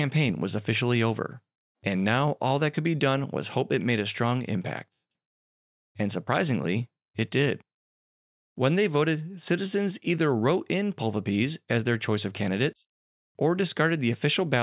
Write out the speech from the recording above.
campaign was officially over, and now all that could be done was hope it made a strong impact. And surprisingly, it did. When they voted, citizens either wrote in Pulvapies as their choice of candidates or discarded the official